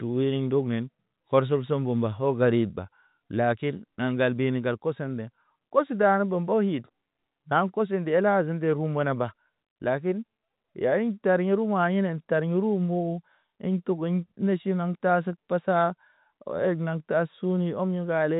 to horiŋ ndog men hor so soŋgo mba ho garid ba. Lakin na ŋgal be ni gal kosen ndḛ. Kos dan mbo mbo hid, ɗan kos nde la zen de ru mana ba. Lakin, ya in tar yḛ ruma ine tar ye rumbo. Eɲ togoɲ neʃi naŋ ta seg pasaa. O eg naŋ ta suni ɔm yi ŋgale